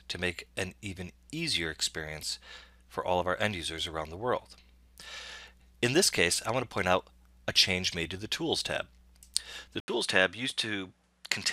to make an even easier experience for all of our end users around the world. In this case, I want to point out a change made to the Tools tab. The Tools tab used to